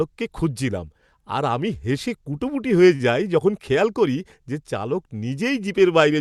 চালককে খুঁজছিলাম আর আমি হেসে কুটিপাটি হয়ে যাই যখন খেয়াল করি যে চালক নিজেই জিপের বাইরে